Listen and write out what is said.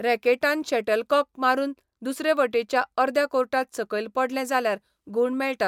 रॅकेटान shuttlecock मारून दुसरे वटेच्या अर्द्या कोर्टांत सकयल पडलें जाल्यार गूण मेळटात.